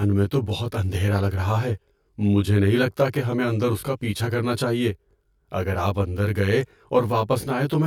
میں تو بہت اندھیرا لگ رہا ہے۔ مجھے نہیں لگتا کہ ہمیں اندر اس کا پیچھا کرنا چاہیے۔ اگر آپ اندر گئے اور واپس نہ آئے تو میں